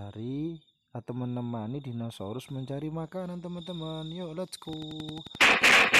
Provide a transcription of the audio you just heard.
mencari atau menemani dinosaurus mencari makanan teman-teman. Yuk let's go.